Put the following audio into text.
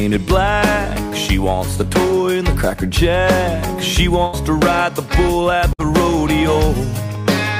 black She wants the toy and the cracker jack She wants to ride the bull at the rodeo